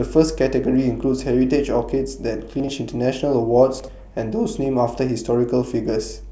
the first category includes heritage orchids that clinched International awards and those named after historical figures